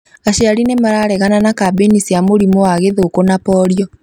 Aciari nĩmararegana na kambĩini cia mũrimũ wa gĩthũkũ na Polio